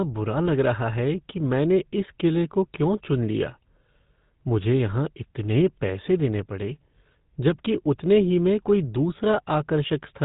बुरा लग रहा है कि मैंने इस किले को क्यों चुन लिया! मुझे यहाँ इतने पैसे देने पड़े, जबकि उतने ही में कोई दूसरा आकर्षक स्थल